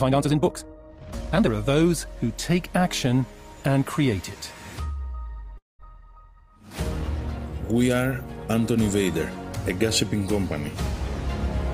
find answers in books. And there are those who take action and create it. We are Anthony Veder, a shipping company.